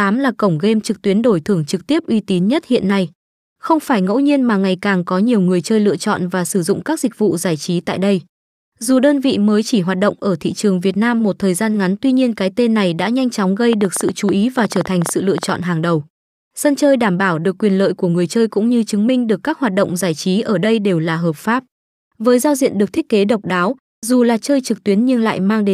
là cổng game trực tuyến đổi thưởng trực tiếp uy tín nhất hiện nay. Không phải ngẫu nhiên mà ngày càng có nhiều người chơi lựa chọn và sử dụng các dịch vụ giải trí tại đây. Dù đơn vị mới chỉ hoạt động ở thị trường Việt Nam một thời gian ngắn tuy nhiên cái tên này đã nhanh chóng gây được sự chú ý và trở thành sự lựa chọn hàng đầu. Sân chơi đảm bảo được quyền lợi của người chơi cũng như chứng minh được các hoạt động giải trí ở đây đều là hợp pháp. Với giao diện được thiết kế độc đáo, dù là chơi trực tuyến nhưng lại mang